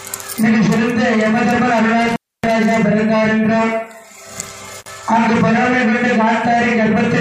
மிக சிறந்த யமதர்மர் அருணா தர்மராஜா பிறந்தார் என்றார் அங்கு பரவலை கொண்டு காத்தாரை கர்ப்பத்தை